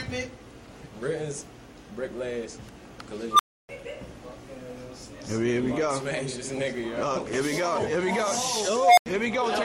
Stupid. Britain's Brick Lads. Collision Here we, here we go. nigga, yo. here we go. Here we go. Oh, here we go, Tae.